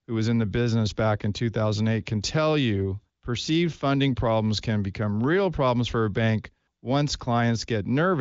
who was in the business back in 2008 can tell you, Perceived funding problems can become real problems for a bank once clients get nervous